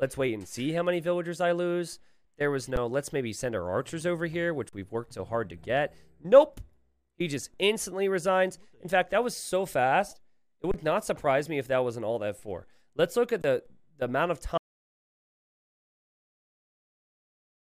let's wait and see how many villagers I lose. There was no, let's maybe send our archers over here, which we've worked so hard to get. Nope. He just instantly resigns. In fact, that was so fast. It would not surprise me if that was an alt F4. Let's look at the, the amount of time